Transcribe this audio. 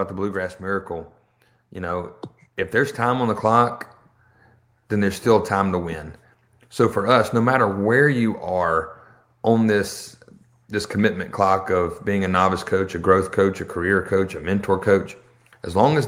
the Bluegrass Miracle. You know, if there's time on the clock, then there's still time to win. So for us, no matter where you are on this this commitment clock of being a novice coach, a growth coach, a career coach, a mentor coach, as long as